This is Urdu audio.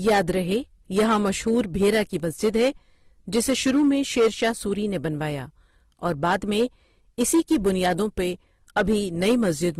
یاد رہے یہاں مشہور بھیرہ کی مسجد ہے جسے شروع میں شیر شاہ سوری نے بنوایا اور بعد میں اسی کی بنیادوں پہ ابھی نٸ مسجد